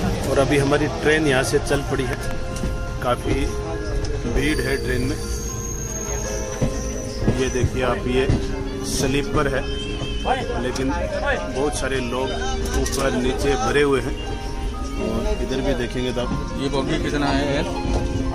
और अभी हमारी ट्रेन यहाँ से चल पड़ी है काफ़ी भीड़ है ट्रेन में ये देखिए आप ये स्लीपर है लेकिन बहुत सारे लोग ऊपर नीचे भरे हुए हैं और इधर भी देखेंगे तो आप ये बॉगी कितना है यार